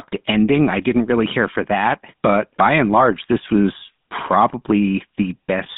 ending. I didn't really care for that. But by and large, this was probably the best